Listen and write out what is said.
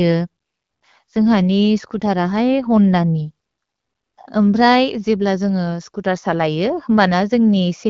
अम्ब्रै जिब्ला जन्घै स्कुतर्नि सलेनै जैये। हम्बन जन्घै